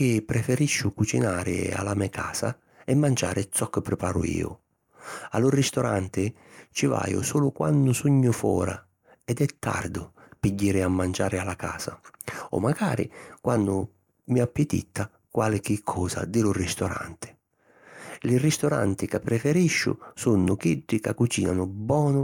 preferisciu cucinari a la me casa e manciari zoccu priparu iu. A lu ristoranti ci vaju sulu quannu sugnu fora ed è tardu pi jiri a manciari a la casa o macari quannu mi appititta qualchi cosa di lu ristoranti. Li ristoranti ca preferisciu sunnu chiddi ca cucìnanu bonu